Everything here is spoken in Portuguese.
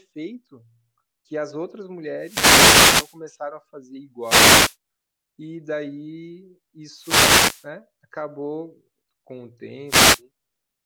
efeito que as outras mulheres ali da região começaram a fazer igual, e daí isso, né, acabou com o tempo ali,